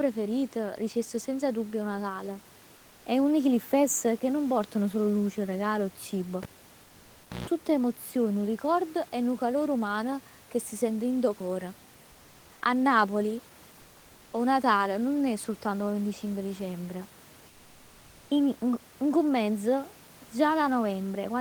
preferita dicess senza dubbio 'o Natal. È una 'e chelli fest che nun portano solo luce, regali o cibo. soprattutto emozioni, ricordi e nu calore umano ca s'sent dint 'o cor. A Napoli 'o Natale nun è soltanto 'o venticinc dicembre. In in compenso già da novembre